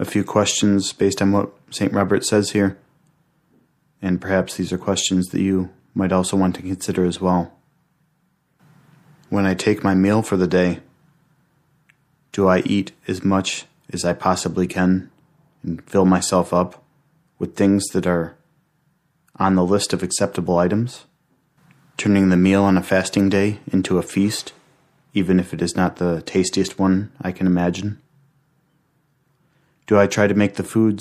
a few questions based on what St. Robert says here. And perhaps these are questions that you might also want to consider as well. When I take my meal for the day, do I eat as much as I possibly can and fill myself up with things that are on the list of acceptable items? Turning the meal on a fasting day into a feast, even if it is not the tastiest one I can imagine? Do I try to make the foods